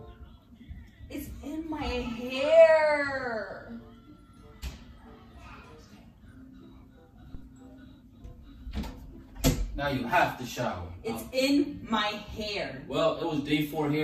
shower. It's I'm... in my hair. Well, it was day four hair